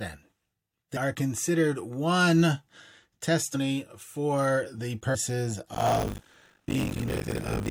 then. are considered one testimony for the purposes of being convicted of